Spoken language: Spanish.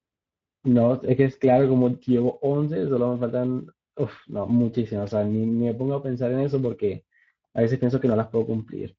no, es que es claro, como llevo 11 solo me faltan, uf, no, muchísimas. O sea, ni, ni me pongo a pensar en eso porque a veces pienso que no las puedo cumplir.